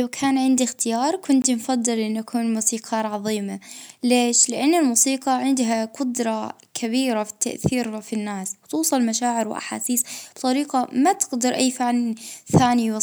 اه نختار أنها نكون رسام لان كل لوحة ممكن نرسمها أن تكون